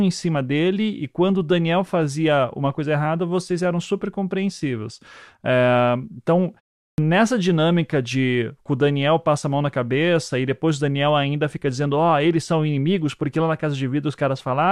em cima dele, e quando o Daniel fazia uma coisa errada, vocês eram super compreensivos. É, então, nessa dinâmica de que o Daniel passa a mão na cabeça, e depois o Daniel ainda fica dizendo, ó, oh, eles são inimigos, porque lá na Casa de Vida os caras falaram